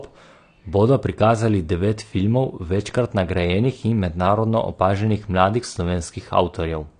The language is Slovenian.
bodo prikazali devet filmov večkrat nagrajenih in mednarodno opaženih mladih slovenskih avtorjev.